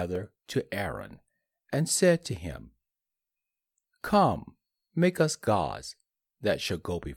together to Aaron and said to him, Come, make us gods that shall go